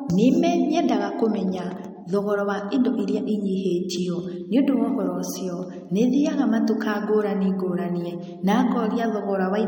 nĩ nyendaga kũmenya thogora wa indo iria inyihĩtio. Nĩũndũ wa ũhoro ũcio, nĩthiaga matuka ngũrani ngũrani, na ngoria thogora wa